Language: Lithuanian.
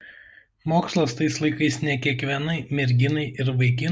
Mokslas tais laikais ne kiekvienai merginai ir vaikinui